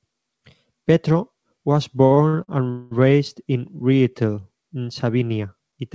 Petro was born and raised in Reate, in Sabinia,